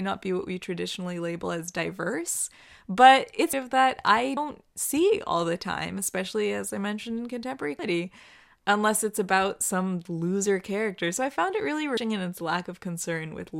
not be what we traditionally label as diverse, but it's that I don't see all the time, especially as I mentioned in contemporary comedy unless it's about some loser character. So I found it really refreshing in its lack of concern with